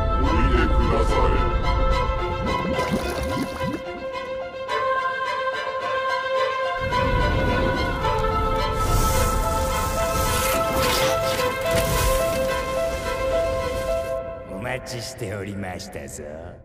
いでくだされ察しておりましたぞ。